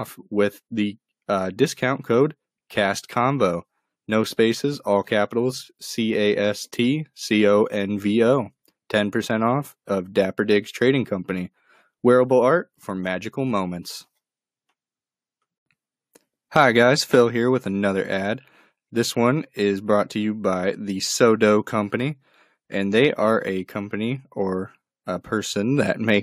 off with the uh, discount code CAST CONVO. No spaces, all capitals, C A S T C O N V O. 10% off of Dapper Digs Trading Company. Wearable art for magical moments. Hi guys, Phil here with another ad. This one is brought to you by the Sew Dough Company, and they are a company or a person that makes